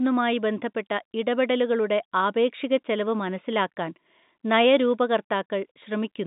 ബന്ധപ്പെട്ട ഇടപെടലുകളുടെ ആപേക്ഷിക ചെലവ് മനസ്സിലാക്കാൻ നയരൂപകർത്താക്കൾ ശ്രമിക്കുന്നു.